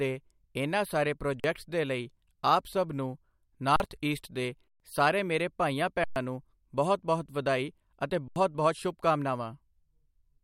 ਦੇ ਇਨ੍ਹਾਂ ਸਾਰੇ ਪ੍ਰੋਜੈਕਟਸ ਦੇ ਲਈ ਆਪ ਸਭ ਨੂੰ, ਨਾੱਰਥ ਈਸਟ ਦੇ ਸਾਰੇ ਮੇਰੇ ਭਾਈਆਂ ਭੈਣਾਂ ਨੂੰ ਬਹੁਤ ਬਹੁਤ ਵਧਾਈ ਅਤੇ ਬਹੁਤ ਬਹੁਤ ਸ਼ੁਭਕਾਮਨਾਵਾਂ।